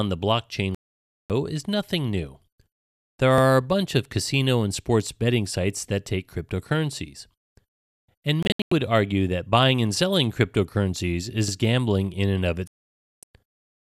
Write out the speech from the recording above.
the blockchain crypto is nothing new. There are a bunch of casino and sports betting sites that take cryptocurrencies. And many would argue that buying and selling cryptocurrencies is gambling in and of